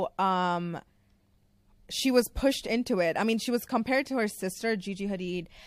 um she was pushed into it. I mean, she was compared to her sister Gigi Hadid,